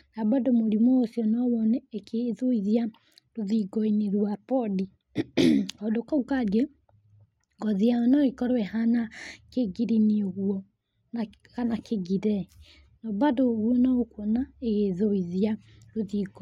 na bado mũrĩmũ ũcio no wone ĩgĩthũithia rũthingo-inĩ rwa pond. Kaũndũ kau kangĩ ngothi yayo no ĩkorwo ĩhana kĩ green ũguo kana kĩ grey na bado ũguo no ũkuona ĩgĩthĩithia rũthingo-inĩ.